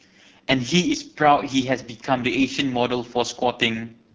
and he is proud he has become the Asian model for squatting